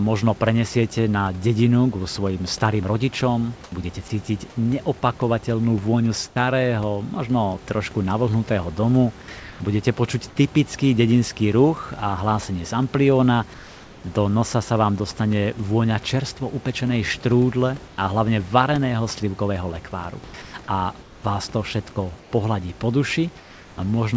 možno prenesiete na dedinu ku svojim starým rodičom, budete cítiť neopakovateľnú vôňu starého, možno trošku navlhnutého domu, budete počuť typický dedinský ruch a hlásenie z amplióna, do nosa sa vám dostane vôňa čerstvo upečenej štrúdle a hlavne vareného slivkového lekváru. A vás to všetko pohľadí po duši a možno